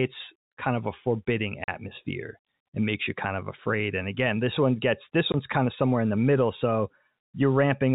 kind of a forbidding atmosphere and makes you kind of afraid. And again, this one gets this one's kind of somewhere in the middle, so you're ramping